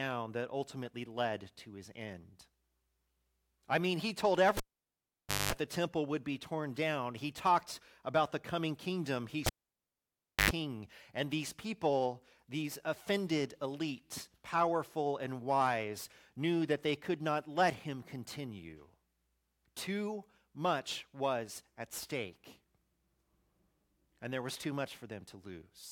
down that ultimately led to his end. I mean, he told the temple would be torn down. He talked about the coming kingdom. He king. And these people, these offended elite, powerful and wise, knew that they could not let him continue. Two much was at stake. And there was too much for them to lose.